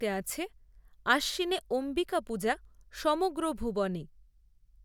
আছে, আশ্বিনে, অম্বিকা, পূজা সমগ্র ভুবনে